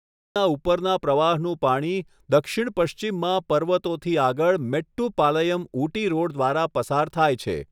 ઉપરના પ્રવાહનું પાણી દક્ષિણ પશ્ચિમમાં પર્વતોથી આગળ મેટ્ટુપાલયમ ઊટી રોડ દ્વારા પસાર થાય છે.